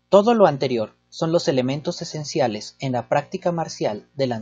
Todo lo anterior son los elementos esenciales en la práctica marcial de la